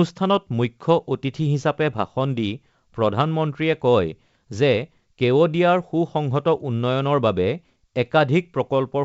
অনুষ্ঠানত মুখ্য অতিথি হিচাপে ভাষণ দি প্ৰধানমন্ত্ৰীয়ে কয় যে কেৱডিয়াৰ সুসংহত উন্নয়নৰ বাবে একাধিক প্ৰকল্পৰ